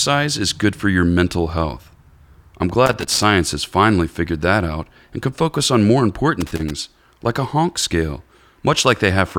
exercise is good for your mental health. I'm glad that science has finally figured that out and can focus on more important things, like a honk scale, much like they have for